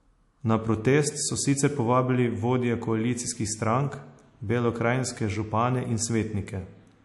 Na protest so sicer povabili vodje koalicijskih strank, belokranjske župane in svetnike.